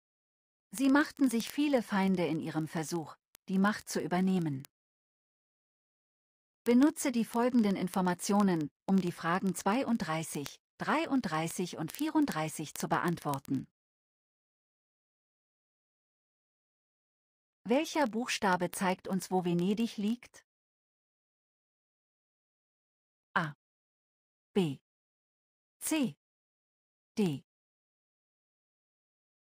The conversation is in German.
Sie machten sich viele Feinde in ihrem Versuch, die Macht zu übernehmen. Benutze die folgenden Informationen, um die Fragen 32, 33 und 34 zu beantworten. Welcher Buchstabe zeigt uns, wo Venedig liegt? A. B. C. D.